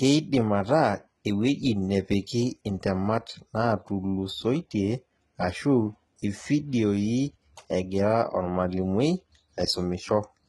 Keidim ataa ewueji nepiki intemat naatulusoitie ashu ifidioi egira ormallimui aisumisho